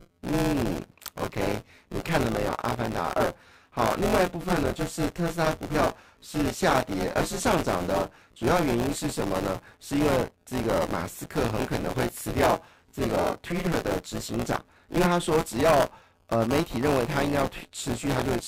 嗯，OK，你看了没有？《阿凡达二》好，另外一部分呢，就是特斯拉股票是下跌，呃，是上涨的。主要原因是什么呢？是因为这个马斯克很可能会辞掉这个 Twitter 的执行长，因为他说只要呃媒体认为他应该要持续，他就会